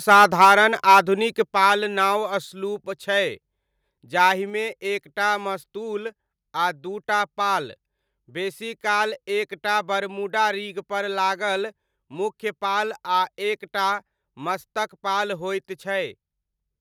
साधारण आधुनिक पाल नाव स्लूप छै, जाहिमे एक टा मस्तूल आ दू टा पाल, बेसीकाल एक टा बरमूडा रिग पर लागल मुख्य पाल आ एक टा मस्तक पाल होइत छै।